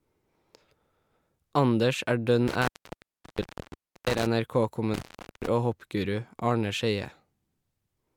Anders er dønn NRK-kommentator og hoppguru Arne Scheie.